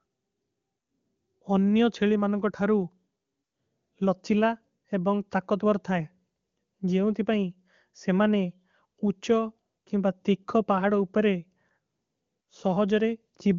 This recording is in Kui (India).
ଅନ୍ଯୋ ଚେଲୀ ମାନୋଂ କୋ ଠାରୂ ଲଚ୍ଚିଲା ଏବଂଗ ତକ୍କତ୍ଵର ଥାଈ। ଜେଵଂ ତୀ ପାହୀ ସେମାନେ ଉଚ୍ଚୋ କିମବା ତିକ୍ଖ ପାହାଡ ଉପରେ। ସହଜରେ ଚିବା